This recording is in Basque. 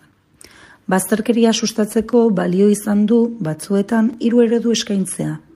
Bazterkeria sustatzeko balio izan du, batzuetan, hiru eredu eskaintzea.